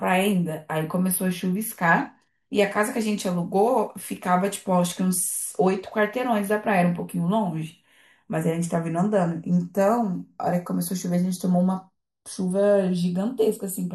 praia ainda. Aí começou a chuviscar. E a casa que a gente alugou ficava, tipo, acho que uns oito quarteirões da praia, era um pouquinho longe. Mas a gente tava indo andando. Então, a hora que começou a chover, a gente tomou uma chuva gigantesca, assim,